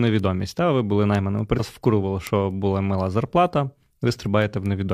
невідомість. Та ви були найманими вас вкурувало, що була мила зарплата, ви стрибаєте в